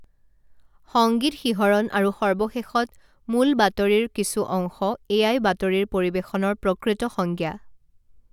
সঙ্গীত শিহৰণ আৰু সৰ্বশেষত মূল বাতৰিৰ কিছু অংশ এয়াই বাতৰিৰ পৰিৱেশনৰ প্ৰকৃত সংজ্ঞা